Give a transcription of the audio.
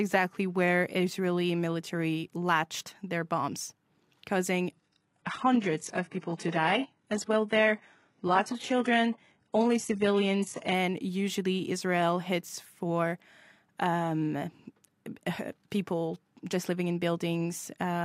exactly where Israeli military latched their bombs, causing hundreds of people to die as well there. Lots of children, only civilians, and usually Israel hits for um, people just living in buildings